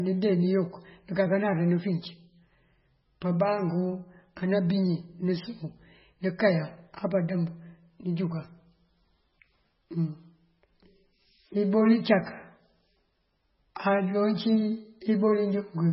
nëndee kayok nënkankanaţa nënkankanaţa nëfic. Pambanku anabíñí nësunku nënkáyan apandëmb nënjúkan. ibol incak ajoon cí ibol injook